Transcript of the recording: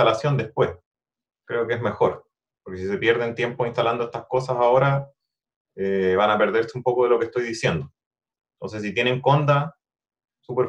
instalación después. Creo que es mejor, porque si se pierden tiempo instalando estas cosas ahora, eh, van a perderse un poco de lo que estoy diciendo. Entonces, si tienen Conda, súper